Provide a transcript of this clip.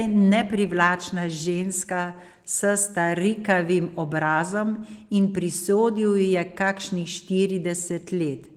neprivlačna ženska s starikavim obrazom in prisodil ji je kakšnih štirideset let.